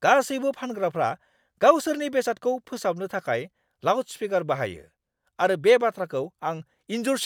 गासैबो फानग्राफ्रा गावसोरनि बेसादखौ फोसावनो थाखाय लाउडस्पीकार बाहायो आरो बे बाथ्राखौ आं इनजुरसिम